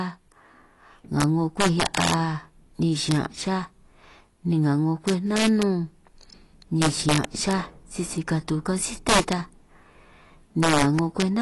nga 'ngo kwej hia'aa ni xiñan' xa ni nga 'ngo kwej 'ngo nanun ni xiñan' xaj, sisi katu kasiti ta ni nga 'ngo